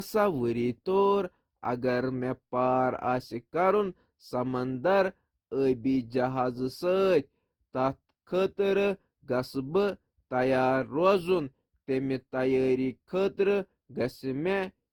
تصور کٔرِو، مےٚ چھُ پانہٕ أکِس سیل ناوِ پٮ۪ٹھ سمندرٕ پار کرنٕچ ضروٗرت۔ بہٕ چھُس/چھَس تیٲری کران، بہٕ